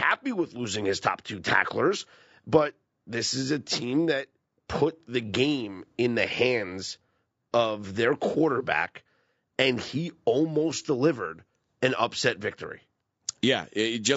happy with losing his top two tacklers. But this is a team that put the game in the hands of their quarterback, and he almost delivered an upset victory. Yeah, it, Justin